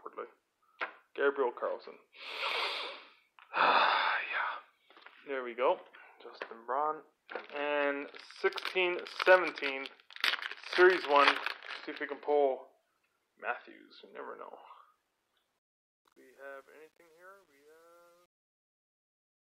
awkwardly. Gabriel Carlsson. yeah. There we go. Justin Braun. And 16 17, Series 1. See if we can pull Matthews. You never know. Do we have anything here? We have